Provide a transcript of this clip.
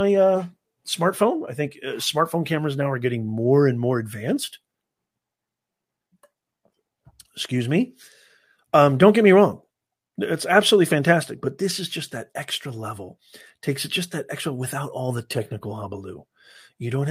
my uh, smartphone. I think uh, smartphone cameras now are getting more and more advanced. Excuse me. Um, don't get me wrong. It's absolutely fantastic, but this is just that extra level. Takes it just that extra without all the technical hullabaloo. You don't